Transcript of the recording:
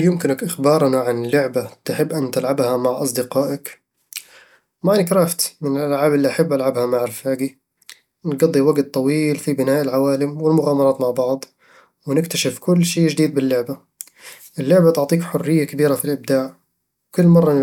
يمكنك إخبارنا عن لعبة تحب أن تلعبها مع أصدقائك؟ ماينكرافت من الألعاب اللي أحب ألعبها مع رفاقي نقضي وقت طويل في بناء العوالم والمغامرات مع بعض، ونكتشف كل شي جديد باللعبة اللعبة تعطيك حرية كبيرة في الإبداع، وكل مرة